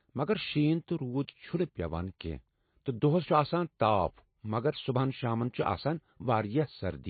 مگر شیٖن تہٕ روٗد چھُنہٕ زیادٕ پٮ۪وان کینٛہہ تہٕ دۄہس چھُ آسان تاپھ مگر صُبحن شامن چھِ آسان واریاہ سردی۔